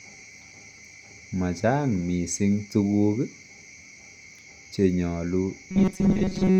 Machang mising tukuk chenyolu itinye chito